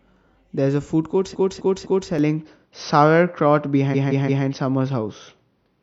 There IS A Food Court Selling Sauerkraut behind Summer's House